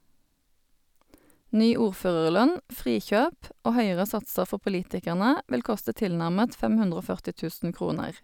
Ny ordførerlønn, frikjøp og høyere satser for politikerne, vil koste tilnærmet 540 000 kroner.